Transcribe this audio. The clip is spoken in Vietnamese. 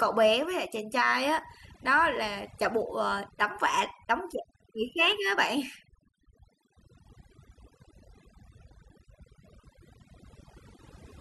cậu bé với lại chàng trai á đó là chợ bộ ờ, đóng vạ đóng giả người khác á bạn